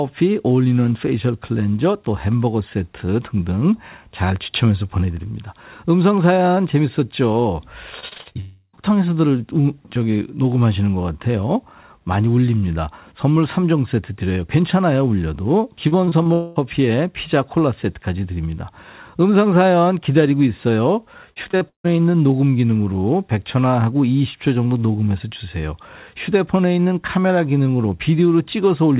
커피, 올리는 페이셜 클렌저, 또 햄버거 세트 등등 잘 추첨해서 보내드립니다. 음성 사연 재밌었죠? 이제 목욕탕에서 들을 음, 저기 녹음하시는 것 같아요. 많이 울립니다. 선물 3종 세트 드려요. 괜찮아요, 울려도. 기본 선물 커피에 피자 콜라 세트까지 드립니다. 음성 사연 기다리고 있어요. 휴대폰에 있는 녹음 기능으로 100초나 고 20초 정도 녹음해서 주세요. 휴대폰에 있는 카메라 기능으로 비디오로 찍어서